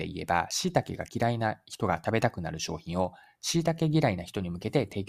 で言えば、しいたけが嫌いな人が食べたくなる商品を、しいたけ嫌いな人に向けて提